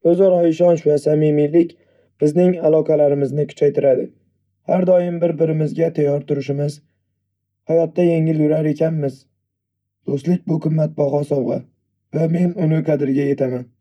O'zaro ishonch va samimiylik bizning aloqalarimizni kuchaytiradi. Har doim bir-birimizga tayyor turishimiz, hayotda yengil yurar ekanmiz. Do'stlik - bu qimmatbaho sovg'a, va men uni qadriga yetaman.